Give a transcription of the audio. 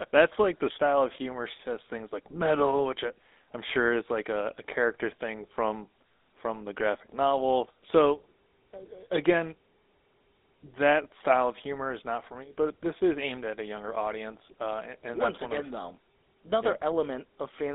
that's like the style of humor. She says things like metal, which I, am sure is like a, a character thing from from the graphic novel. So, again, that style of humor is not for me. But this is aimed at a younger audience. Uh, and once again, of, though, another yeah. element of fantasy